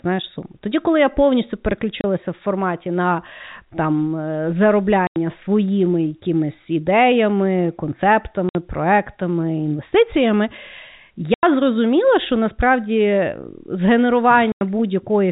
знаєш, сума. Тоді, коли я повністю переключилася в форматі на там е, заробляння своїми якимись ідеями, концептами, проектами, інвестиціями. Я зрозуміла, що насправді згенерування будь-якої